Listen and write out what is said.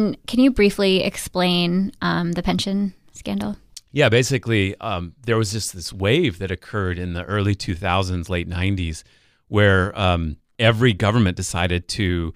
And can you briefly explain um, the pension scandal? Yeah, basically, um, there was just this wave that occurred in the early 2000s, late 90s, where um, every government decided to